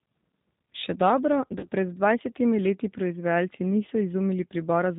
Še dobro, pred dvajsetimi leti proizvajalci niso izumili pribora